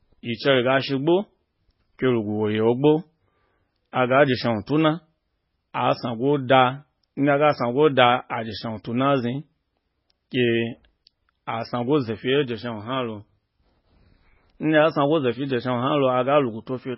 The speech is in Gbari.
yi chere gas hi gbo ke luga wo yi ‘o gbo aga ji shnawnu tuna a snago da ndye aga sna goda, aje shna wnu tuna zni ke a snago zefi ẻ je shna wnu hnalo, nɗye a snago ze fi je shna wnu hna lo, aga higu to fyo